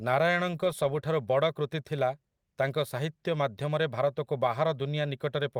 ନାରାୟଣଙ୍କ ସବୁଠାରୁ ବଡ଼ କୃତି ଥିଲା ତାଙ୍କ ସାହିତ୍ୟ ମାଧ୍ୟମରେ ଭାରତକୁ ବାହାର ଦୁନିଆ ନିକଟରେ